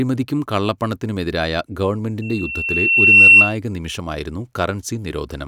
അഴിമതിക്കും കള്ളപ്പണത്തിനുമെതിരായ ഗവണ്മെന്റിന്റെ യുദ്ധത്തിലെ ഒരു നിർണായക നിമിഷമായിരുന്നു കറൻസി നിരോധനം.